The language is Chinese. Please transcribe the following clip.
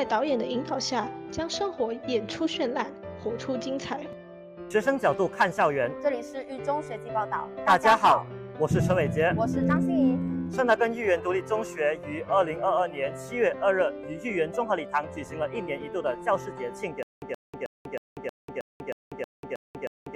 导演的引导下，将生活演出绚烂，活出精彩。学生角度看校园，这里是玉中学记报道，大家好。我是陈伟杰，我是张欣怡。圣达根豫园独立中学于二零二二年七月二日，于豫园综合礼堂举行了一年一度的教师节庆典